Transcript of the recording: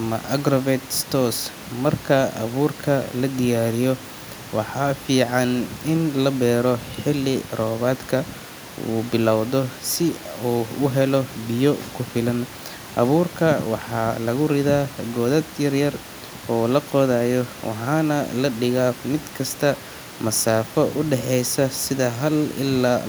ama agrovet stores. Marka abuurka la diyaariyo, waxaa fiican in la beero xilli roobaadka uu bilowdo, si uu u helo biyo ku filan. Abuurka waxaa lagu ridaa godad yar yar oo la qodayo, waxaana la dhigaa mid kasta masaafo u dhaxeysa sida hal ilaa